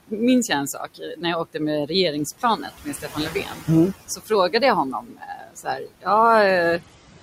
minns jag en sak, när jag åkte med regeringsplanet med Stefan Löfven, mm. så frågade jag honom eh, så här, ja, eh, hur